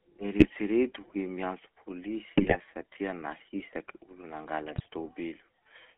Eritsereto hoe miantso polisy iha satria nahitsaky olo nangalatsy tobily.